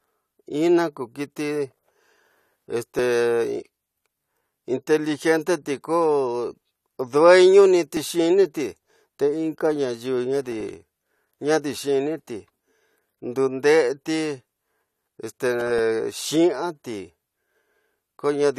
ina ku kiti, este inteligente ko dueño ni tu yinile te inka nayuw. Ñadi xiñiti, ndundeti, este xi si, atr, ko ñadi